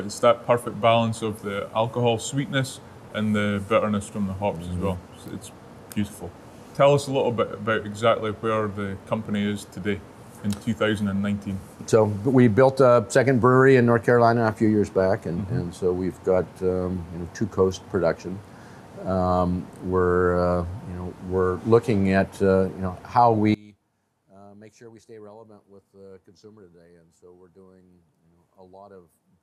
it's that perfect balance of the alcohol sweetness and the bitterness from the hops mm-hmm. as well. it's beautiful. Tell us a little bit about exactly where the company is today in 2019. So we built a second brewery in North Carolina a few years back, and, mm-hmm. and so we've got um, you know two coast production. Um, we're uh, you know we're looking at uh, you know how we uh, make sure we stay relevant with the consumer today, and so we're doing you know, a lot of